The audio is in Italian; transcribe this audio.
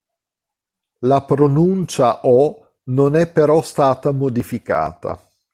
La pronuncia o non è però stata modificata.